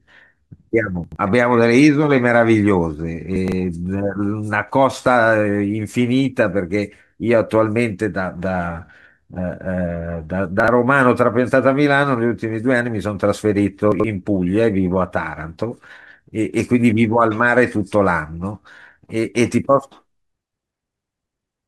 abbiamo, abbiamo delle isole meravigliose, e d- una costa eh, infinita perché io attualmente da, da, eh, eh, da- da romano trapiantato a Milano, negli ultimi due anni mi sono trasferito in Puglia e vivo a Taranto e, e quindi vivo al mare tutto l'anno. E, e ti posso